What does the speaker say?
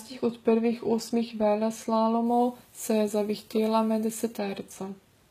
od prvih osmih veleslalomov se je zavihtela med deseterico.